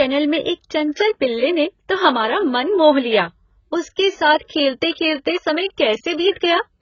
Kennel में एक चंचल पिल्ले ने तो हमारा मन मोह लिया। उसके साथ खेलते खेलते समय कैसे बीत गया,